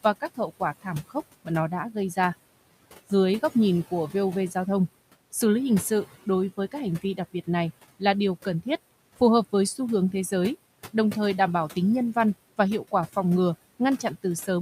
và các hậu quả thảm khốc mà nó đã gây ra. Dưới góc nhìn của VOV Giao thông, xử lý hình sự đối với các hành vi đặc biệt này là điều cần thiết, phù hợp với xu hướng thế giới, đồng thời đảm bảo tính nhân văn và hiệu quả phòng ngừa, ngăn chặn từ sớm